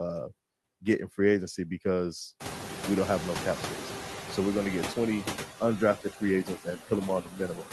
uh, get in free agency because we don't have no cap space. So we're gonna get 20 undrafted free agents and put them on the minimum.